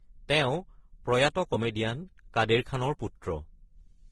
তেওঁ প্ৰয়াত কমেডিয়ান কাদেৰ খানৰ পুত্ৰ।